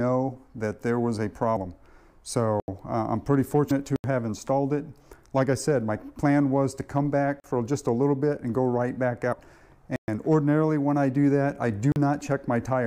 know that there was a problem. So uh, I'm pretty fortunate to have installed it. Like I said, my plan was to come back for just a little bit and go right back out. And ordinarily when I do that, I do not check my tire